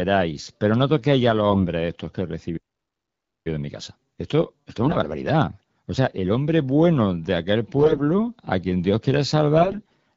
queráis, pero no toquéis a los hombres estos que he recibido en mi casa. Esto, es una barbaridad. O sea, el hombre bueno de aquel pueblo, a quien Dios quiere salvar,